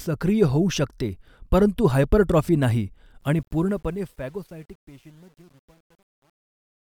सक्रिय होऊ शकते परंतु हायपरट्रॉफी नाही, आणि पूर्णपणे फॅगोसाइटिक पेशींमध्ये रूपांतरित होऊ शकत नाही.